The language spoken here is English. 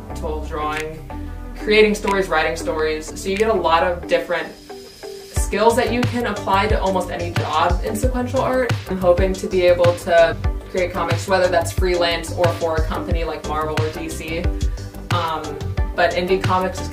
drawing, creating stories, writing stories. So you get a lot of different skills that you can apply to almost any job in sequential art. I'm hoping to be able to create comics, whether that's freelance or for a company like Marvel or DC. Um, but indie comics is